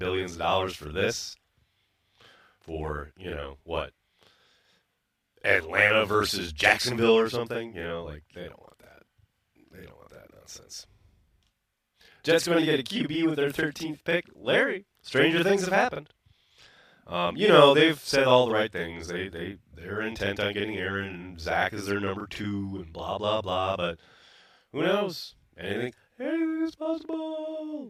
billions of dollars for this." For you know what, Atlanta versus Jacksonville or something. You know, like they don't want that. They don't want that nonsense. Jets going to get a QB with their 13th pick. Larry, stranger things have happened. Um, you know, they've said all the right things. They they they're intent on getting Aaron and Zach is their number two and blah blah blah. But who knows? Anything anything is possible.